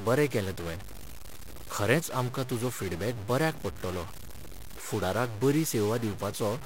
बरें केलें तुवें. खरेंच आमकां तुजो फीडबॅक बऱ्याक पडटलो, फुडाराक बरी सेवा दिवपाचो